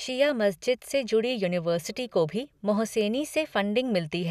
शिया मस्जिद से जुड़ी यूनिवर्सिटी को भी मोहसेनी से फंडिंग मिलती